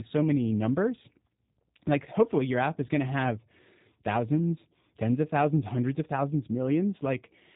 so many numbers, like hopefully your app is going to have thousands, tens of thousands, hundreds of thousands, millions. Like